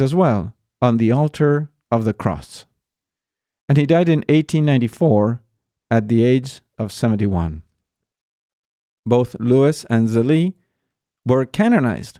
as well on the altar of the cross. And he died in 1894 at the age of 71. Both Louis and Zélie were canonized